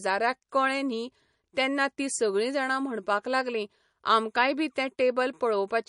शेजाऱ्यांक कळ्ळें न्ही तेन्ना तीं सगळीं जाणां म्हणपाक लागलीं, आमकांय बी तें टेबल पळोवपाचें